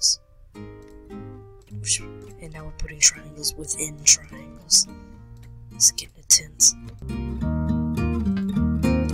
Which, and now we're putting triangles within triangles. It's getting intense.